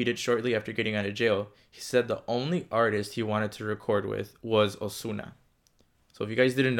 did shortly after getting out of jail, he said the only artist he wanted to record with was Ozuna. So if you guys didn't